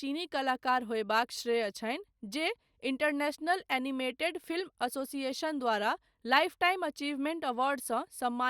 चीनी कलाकार होयबाक श्रेय छनि जे इंटरनेशनल एनिमेटेड फिल्म एसोसिएशन द्वारा लाइफटाइम अचीवमेंट अवार्डसँ सम्मानित